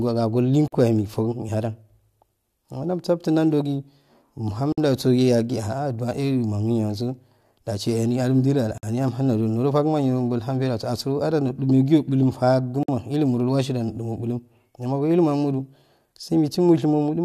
akwal linkowa mefukun mehajan amma jamsaftun nun joki umh ando so yaki yaya yagaye nan josu chni anju jaiehni amhan jojo jo fagma bwhan fai jaso ansoro anja nojumekiyo sulum fagma ilumu wasijo no jumu bulum mumajollum amuju simochimo simo ju